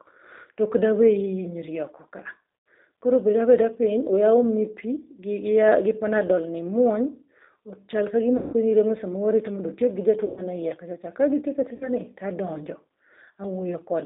koro bed abeda piny, we aom nigi pi gi panadol ni awuoyo kode